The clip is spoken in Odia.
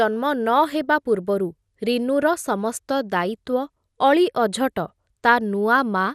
ଜନ୍ମ ନ ହେବା ପୂର୍ବରୁ, ରିନୁର ସମସ୍ତ ଦାୟିତ୍ଵ, ଅଳିଅଝଟ, ତା ନୂଆ ମା’